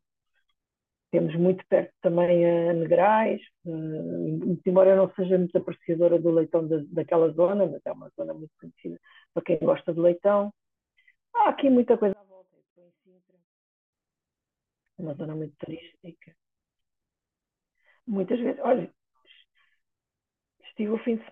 Temos muito perto também a Negrais, uh, embora eu não seja muito apreciadora do leitão da, daquela zona, mas é uma zona muito conhecida para quem gosta de leitão. Há aqui muita coisa à volta. Eu estou em Sintra, é uma zona muito turística. Muitas vezes, olha, estive o fim de